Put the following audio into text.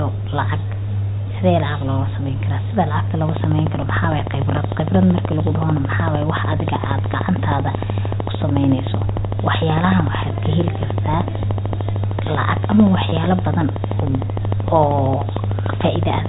lacag. Sidaa lacag laguga sameyn karo sida lacagta lagu sameyn karo. Maxaa qaybraad qaybraad markii lagu doho maxaa wax adaga aad gacantaada ku sameynayso. Waxyaalaha waxaad ka heli kartaa lacag ama waxyaalo badan oo faa'iido